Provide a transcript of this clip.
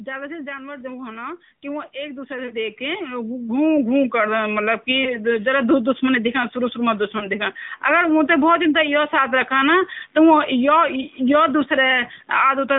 जू कलम चो कलम त भौत तरह की वहन्दी त आज कल पेन जू च अब पेन त जब हम वे काम कना त वे ता सबसे पेली स्यायी चेंद त स्यायी हमों पेली त स्यायी प्रबन्द करोला जू ज़ख बठीन स्यायी बनी हम स्यायी ल्यूँला अर स्यायी त घुलोंला अर वे क़लम में बुधींन लिखोंला त क़लम में भी लिखला अगर वे पेन मा भरला त